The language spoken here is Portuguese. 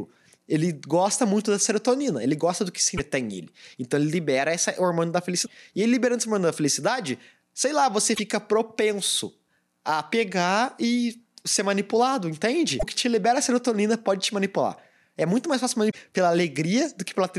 ele gosta muito da serotonina, ele gosta do que se entretém ele. Então ele libera esse hormônio da felicidade. E ele liberando esse hormônio da felicidade, sei lá, você fica propenso a pegar e ser manipulado, entende? que te libera a serotonina pode te manipular. É muito mais fácil pela alegria do que pela